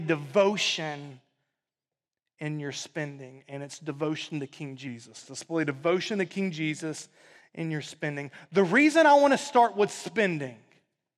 devotion in your spending, and it's devotion to King Jesus. Display devotion to King Jesus in your spending. The reason I want to start with spending